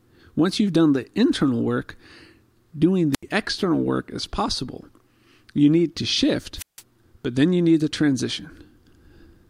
Once you've done the internal work, doing the external work is possible. You need to shift but then you need the transition.